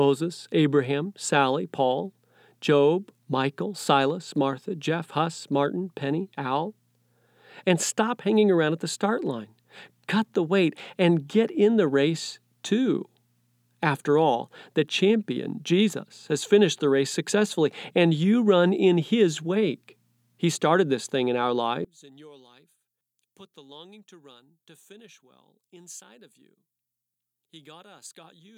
Moses, Abraham, Sally, Paul, Job, Michael, Silas, Martha, Jeff, Huss, Martin, Penny, Al. And stop hanging around at the start line. Cut the weight and get in the race too. After all, the champion, Jesus, has finished the race successfully, and you run in his wake. He started this thing in our lives, in your life. Put the longing to run, to finish well, inside of you. He got us, got you